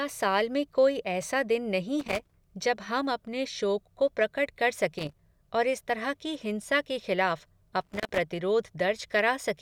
साल में कोई ऐसा दिन नहीं है, जब हम अपने शोक को प्रकट कर सकें, और इस तरह की हिंसा के खिलाफ़, अपना प्रतिरोध दर्ज करा